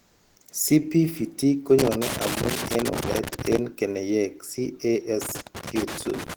CPVT koyoone amun en walet en keneyeek CASQ2.